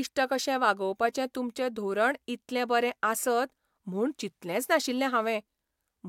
इश्ट कशे वागोवपाचें तुमचें धोरण इतलें बरें आसत म्हूण चिंतलेंच नाशिल्लें हावें.